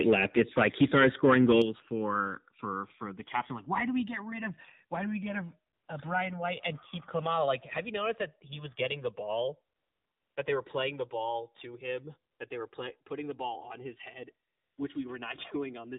left. It's like he started scoring goals for for for the Caps. I'm like, why do we get rid of why do we get a, a Brian White and keep Klimala? Like, have you noticed that he was getting the ball, that they were playing the ball to him, that they were play, putting the ball on his head, which we were not doing on this